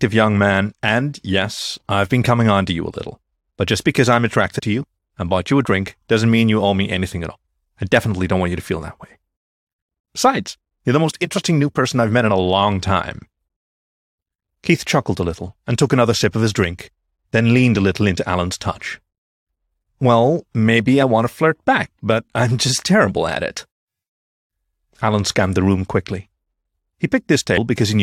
young man, and yes, I've been coming on to you a little. But just because I'm attracted to you and bought you a drink doesn't mean you owe me anything at all. I definitely don't want you to feel that way. Besides, you're the most interesting new person I've met in a long time. Keith chuckled a little and took another sip of his drink, then leaned a little into Alan's touch. Well, maybe want to flirt back, but I'm just terrible at it. Alan scanned the room quickly. He picked this table because he